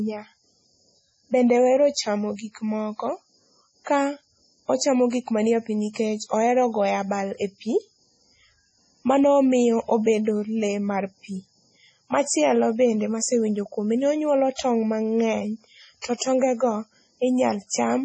bende ohero ochamo gikmoko. Ka ochamo gikmanie pi nikech ohero goyoabal e pi, mano miyo obedo le mar pi. Machielo bende masewinjo kuome ni onyuolo tong' mang'eny to tonge go inyal cham